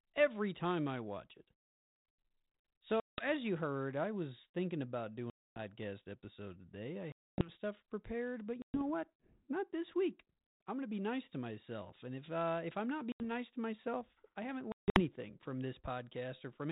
every time I watch it. So, as you heard, I was thinking about doing podcast episode today. I stuff prepared, but you what? Not this week. I'm going to be nice to myself. And if uh, if I'm not being nice to myself, I haven't learned anything from this podcast or from